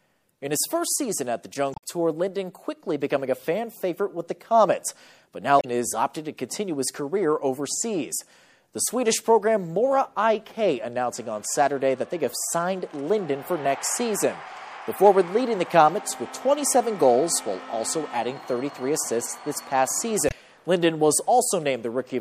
In his first season at the Jungle Tour, Linden quickly becoming a fan favorite with the Komets. But now is opted to continue his career overseas. The Swedish program Mora IK announcing on Saturday that they have signed Linden for next season. The forward leading the Komets with 27 goals while also adding 33 assists this past season. Linden was also named the Rookie